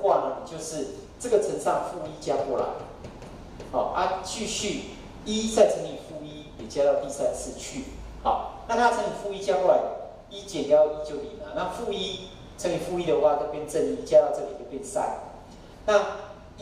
话呢，你就是这个乘上负一加过来，好，啊继续一再乘以负一，也加到第三次去，好，那它乘以负一加过来，一减掉一就零了。那负一乘以负一的话，就变正一，加到这里就变三。那